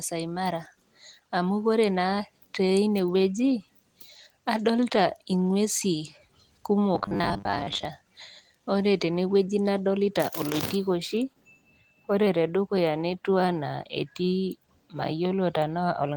Maasai mara amu Kore naa teine wueji, adolita inguesi kumok napaasha, ore tene wueji nadolita oloitikoshi, ore te dukuya netiu anaa etii mayiolo tanaa